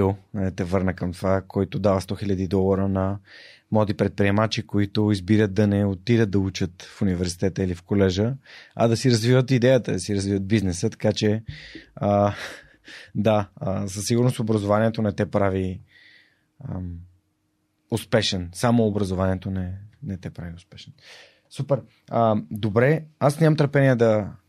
Нали, те върна към това, който дава 100 000 долара на млади предприемачи, които избират да не отидат да учат в университета или в колежа, а да си развиват идеята, да си развиват бизнеса. Така че, а, да, а, със сигурност образованието не те прави а, успешен. Само образованието не, не те прави успешен. Супер. А, добре, аз нямам търпение да.